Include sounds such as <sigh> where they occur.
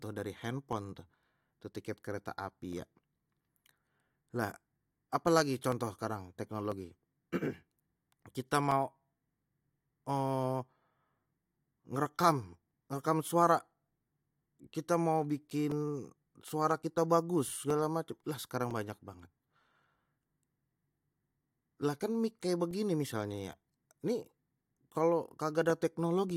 tuh dari handphone tuh, tu tiket kereta api iya, lha apa lagi contoh sekarang teknologi <noise> kita mau <hesitation> ngerekam ngerekam suara kita mau bikin suara kita bagus segala macem lah sekarang banyak banget lah khan mic kaya begini misalnya ya ni kalau kagak ada teknologi